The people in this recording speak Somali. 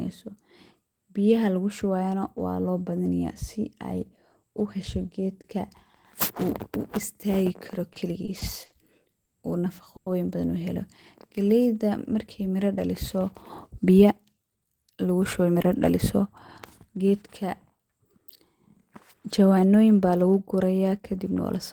biyaha lugushubayana walobadinaya si ey uhesho gedkana uu istagi karo kaligis oo nafaqoyin uheli karo. galeyda markey miro daliso jawanoyin aya luguguraya kadibna